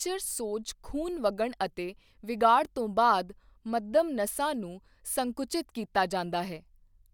ਸੋਜ, ਖੂਨ ਵਗਣ ਅਤੇ ਵਿਗਾੜ ਤੋਂ ਬਾਅਦ ਮੱਧਮ ਨਸਾਂ ਨੂੰ ਸੰਕੁਚਿਤ ਕੀਤਾ ਜਾਂਦਾ ਹੈ।